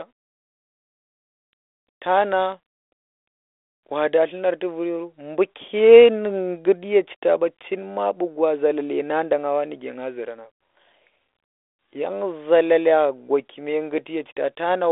tana wada dlunar ti vur yoro mbu ke nu nggut ye chita ɓa chinma buu gwa zalale nadanga wa nuke ngga zura na yang zalale gwa kumen ngguti ye chita tana